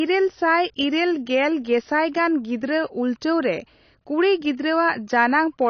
ᱤᱨᱟᱹᱞ ᱥᱟᱭ ᱤᱨᱟᱹᱞ ᱜᱮᱞ ᱜᱮᱥᱟᱭ ᱜᱟᱱ ᱜᱤᱽᱫᱨᱟᱹ ᱩᱞᱴᱟᱹᱣ ᱨᱮ ᱠᱚᱲᱤ ᱜᱤᱫᱽᱨᱟᱹ ᱟᱜ ᱡᱟᱱᱟᱝ